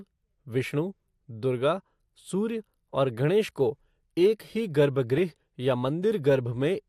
विष्णु, दुर्गा, सूर्य और गणेश को एक ही गर्भगृह या मंदिर गर्भ में